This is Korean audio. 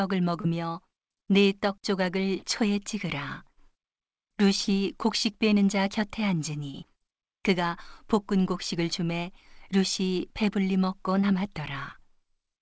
떡을 먹으며 네 떡 조각을 초에 찍으라. 루시 곡식 빼는 자 곁에 앉으니 그가 볶은 곡식을 주매 루시 배불리 먹고 남았더라.